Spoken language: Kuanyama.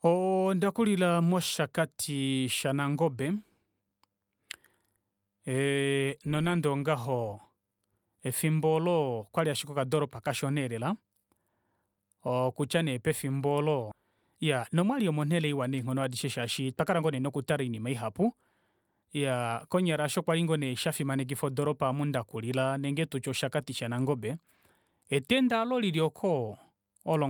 Oondakulila moshakati sha nangobe eee nonande ongaho efimbo oolo okwali ashike okadooropa kashona eelela okutya nee pefimbo oolo iyaa nomwali omonele iwa neenghono adishe shaashi otwakala ngoo nee nokutala oinima ihapu iyaa konyala osho kwali ngoo nee shafimanekifa odoropa omu ndakulila ile tutye oshakati shanangobe etenda aalo lili ooko olo